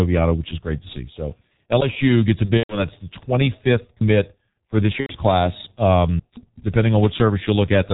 Toviano, which is great to see. So LSU gets a big one. That's the 25th commit for this year's class. Um, depending on what service you look at,